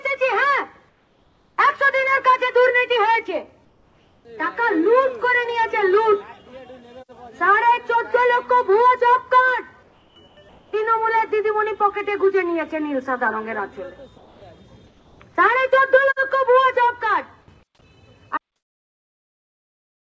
এসেছি হ্যাঁ একশো দিনের কাছে দুর্নীতি হয়েছে টাকা লুট করে নিয়েছে লুট সাড়ে চোদ্দ লক্ষ ভুয়ো জব কার্ড তৃণমূলের দিদিমণি পকেটে গুজে নিয়েছে নীল সাদা রঙের আঁচলে সাড়ে চোদ্দ লক্ষ ভুয়ো জব কার্ড